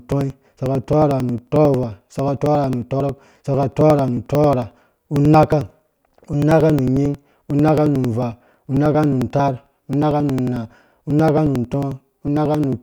utsi, isɔkka tɔɔrha nu utɔɔvaa, isɔkka atɔɔrha nu tɔrɔk isɔkka tɔɔrha nu utɔɔrha, unakka, unakka nu nying unaaka nu nvaa, unakka nu ntɔɔ unakka nu